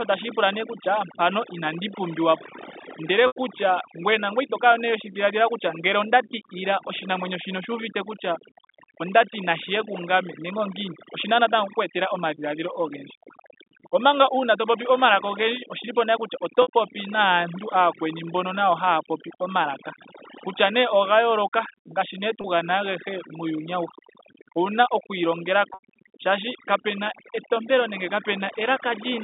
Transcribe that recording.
tashiipula nee kutya mpano inandi pumbiwapo. Ndele kutya ngweye nangweye ito kala nee weshi dhiladhila kutya ngele ondati ila oshinamwenyo shino oshuuvite kutya ondati nashiye kungame. nenge ongiini. oshina natango oku ku etela omadhiladhilo ogendji. Omanga uuna to popi omalaka ogendji oshilipo nale kutya oto popi naantu ooyakweni mboka nayo haa popi omalaka. Kutya nee oga yooloka ngaashi nee tu gana ahege muuyuni auhe. Owuna okwiilongelako. Shaashi kapena etompelo nenge kapena elaka